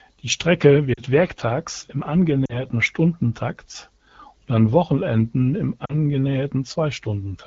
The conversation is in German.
Die Strecke wird werktags im angenäherten Stundentakt und an Wochenenden im angenäherten Zweistundentakt